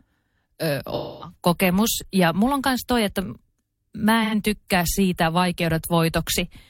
ö, kokemus. Ja mulla on myös toi, että mä en tykkää siitä vaikeudet voitoksi.